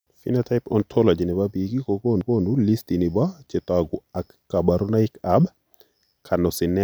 Phenotype ontology nebo biik kokoonou listini bo chetogu ak kaborunoik ab Carnosinemia